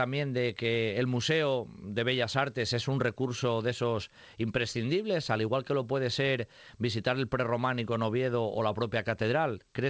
también de que el Museo de Bellas Artes es un recurso de esos imprescindibles, al igual que lo puede ser visitar el prerrománico en Oviedo o la propia catedral. ¿Crees